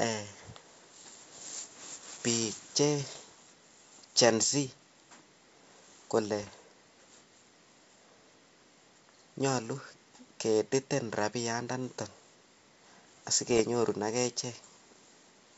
biik che genz kole nyalu keediten rapisiek chuton asikenyorun ak ichek